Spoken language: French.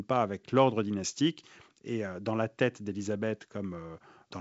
pas avec l'ordre dynastique. Et euh, dans la tête d'Elisabeth, comme euh, dans